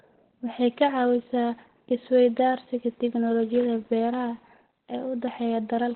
Waxay ka caawisaa is-weydaarsiga tignoolajiyada beeraha ee u dhexeeya dalal